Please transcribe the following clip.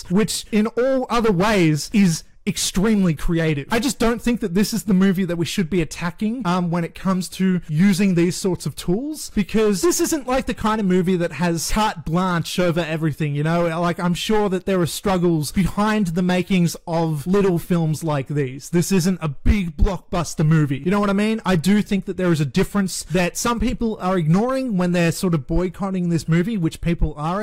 which in all other ways is extremely creative. I just don't think that this is the movie that we should be attacking um, when it comes to using these sorts of tools because this isn't like the kind of movie that has carte blanche over everything, you know? Like, I'm sure that there are struggles behind the makings of little films like these. This isn't a big blockbuster movie. You know what I mean? I do think that there is a difference that some people are ignoring when they're sort of boycotting this movie, which people are